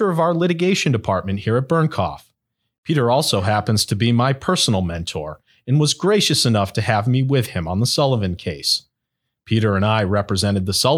of our litigation department here at Bernkopf. Peter also happens to be my personal mentor and was gracious enough to have me with him on the Sullivan case. Peter and I represented the